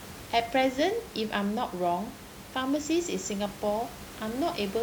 at present if I'm not wrong pharmacists in Singapore are not able